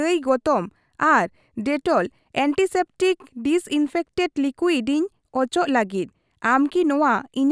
ᱜᱟᱹᱭ ᱜᱚᱛᱚᱢ ᱟᱨ ᱰᱮᱴᱚᱞ ᱮᱱᱴᱤᱥᱮᱯᱴᱤᱠ ᱰᱤᱥᱤᱱᱯᱷᱮᱠᱴᱮᱱᱴ ᱞᱤᱠᱩᱣᱤᱰ ᱤᱧ ᱚᱪᱚᱜᱽ ᱞᱟᱹᱜᱤᱫ, ᱟᱢ ᱠᱤ ᱱᱚᱣᱟ